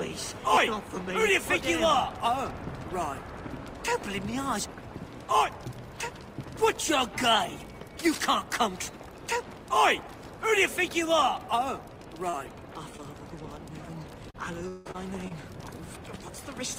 please. Oi! Not for me. Who do you think you are? Oh, right. Don't believe me eyes. Oi! What's your guy? You can't come to... not Oi! Who do you think you are? Oh, right. Our Father who art in heaven, hallowed be thy name. Oh, what's the rest